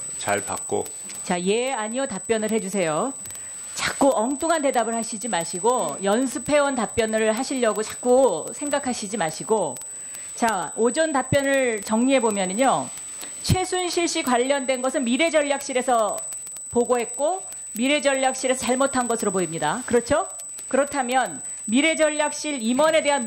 잘 받고. 자, 예, 아니요 답변을 해주세요. 자꾸 엉뚱한 대답을 하시지 마시고 연습해온 답변을 하시려고 자꾸 생각하시지 마시고 자, 오전 답변을 정리해 보면은요. 최순실 씨 관련된 것은 미래전략실에서 보고했고 미래전략실에서 잘못한 것으로 보입니다. 그렇죠? 그렇다면 미래전략실 임원에 대한